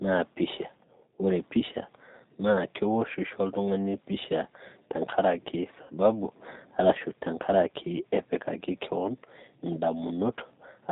na pisha, ore pisha naa keosh oshi oltungani pisha tenkaraki sababu arashu tenkaraki epikai kewon idamunot